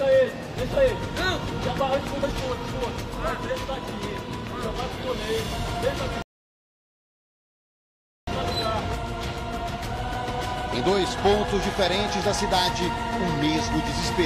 ele, deixa ele. Não! Já barra de fundo, ah, deixa o de fundo. o outro. Deixa ele tá aqui. Já vai pro torneio. Deixa ele tá no carro. Em dois pontos diferentes da cidade, o mesmo desespero.